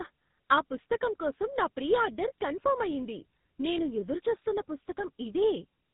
ఆ పుస్తకం కోసం నా ప్రీ ఆర్డర్ కన్ఫర్మ్ అయ్యింది. నేను ఎదురు చూస్తున్న పుస్తకం ఇదే.